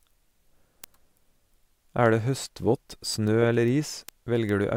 Er det høstvått, snø eller is, velger du